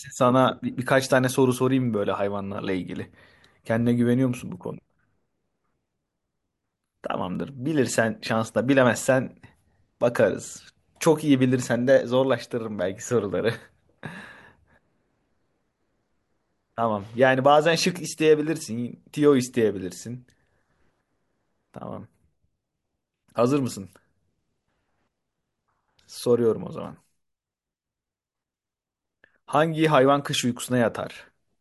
sana bir- birkaç tane soru sorayım böyle hayvanlarla ilgili. Kendine güveniyor musun bu konuda? Tamamdır. Bilirsen şansla, bilemezsen bakarız. Çok iyi bilirsen de zorlaştırırım belki soruları. Tamam. Yani bazen şık isteyebilirsin, tiyo isteyebilirsin. Tamam. Hazır mısın? Soruyorum o zaman. Hangi hayvan kış uykusuna yatar?